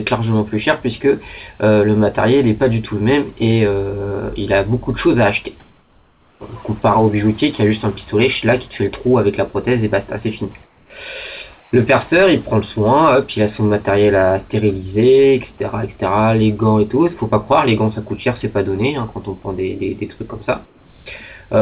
être largement plus cher puisque euh, le matériel n'est pas du tout le même et il a beaucoup de choses à acheter. Comparé au bijoutier qui a juste un pistolet, là qui te fait le trou avec la prothèse et basta, c'est fini. Le perceur, il prend le soin, puis il a son matériel à stériliser, etc., etc., les gants et tout. Il faut pas croire, les gants ça coûte cher, c'est pas donné hein, quand on prend des, trucs comme ça.